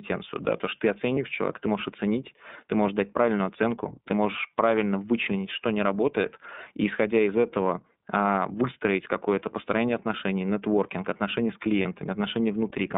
компетенцию, да, то, что ты оцениваешь человека, ты можешь оценить, ты можешь дать правильную оценку, ты можешь правильно вычленить, что не работает, и исходя из этого а, выстроить какое-то построение отношений, нетворкинг, отношения с клиентами, отношения внутри